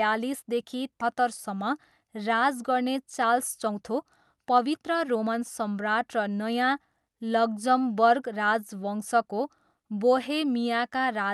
छयालिसदेखि अठहत्तरसम्म राज गर्ने चार्ल्स चौथो, पवित्र रोमन सम्राट र नयाँ लक्जमबर्ग राजवंशको बोहेमियाका